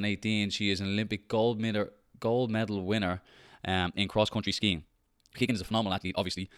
2018 she is an Olympic gold medal gold medal winner um, in cross country skiing. Kikkan is a phenomenal athlete, obviously,